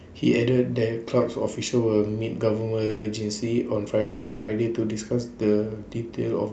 he added that clubs officials will meet government agencies on Friday to discuss the details of